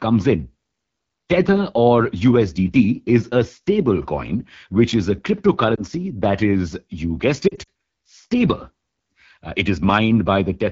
comes in. Tether or USDT is a stable coin, which is a cryptocurrency that is, you guessed it, stable. Uh, it is mined by the Tether